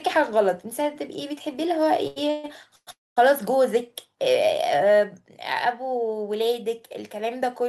حاجة غلط انت هتبقي بتحبيه اللي هو ايه خلاص جوزك ايه اه، ابو ولادك الكلام ده